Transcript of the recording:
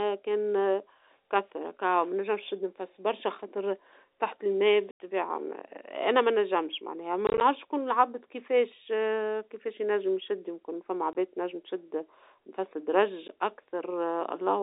، كان كثر، منجمش نشد النفس برشا ، خاطر تحت الماء أنا منجمش ، أما منعرفش شكون العبد كفاش ينجم يشد ، يمكن فما عباد يمكن تشد نفس درج أو أكثر